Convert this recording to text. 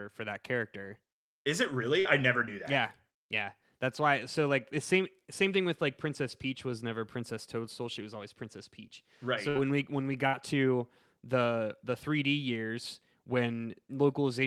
for that character. Is it really? I never knew that. Yeah, yeah. That's why. So like the same same thing with like Princess Peach was never Princess Toadstool. She was always Princess Peach. Right. So when we when we got to the the 3D years, when localization